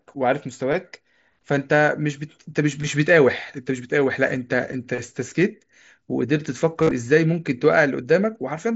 وعارف مستواك فانت مش بت... انت مش مش بتقاوح انت مش بتقاوح لا انت انت استسكت وقدرت تفكر ازاي ممكن توقع اللي قدامك وحرفيا ده